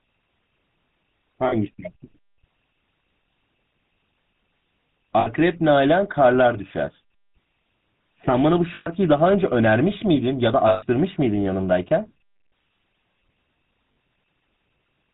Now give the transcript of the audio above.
Hangi şarkı? Akrep Nalan Karlar Düşer. Sen bana bu şarkıyı daha önce önermiş miydin ya da açtırmış mıydın yanımdayken?